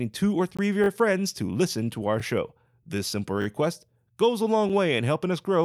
two or three of your friends to listen to our show. This simple request goes a long way in helping us grow